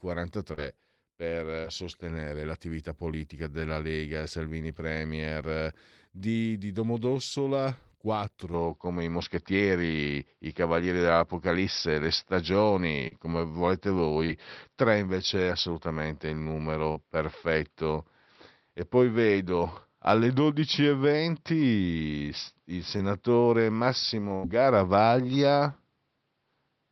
D43 per sostenere l'attività politica della Lega, Salvini Premier, di, di Domodossola, 4 come i moschettieri, i cavalieri dell'Apocalisse, le stagioni, come volete voi, 3 invece è assolutamente il numero perfetto. E poi vedo alle 12.20 il senatore Massimo Garavaglia, dove